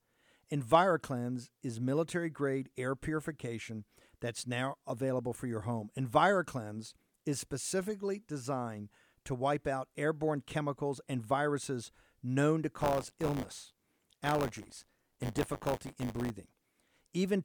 EnviroKlenz is military grade air purification that's now available for your home. EnviroKlenz is specifically designed to wipe out airborne chemicals and viruses known to cause illness, allergies, and difficulty in breathing. Even